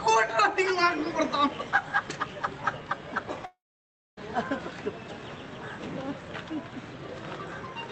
Sekolah lagi ngaku pertama. ಇದಾಗಿ